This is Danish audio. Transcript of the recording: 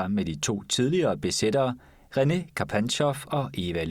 sammen med de to tidligere besættere, René Karpanchov og Eva